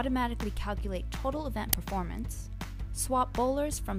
automatically calculate total event performance, swap bowlers from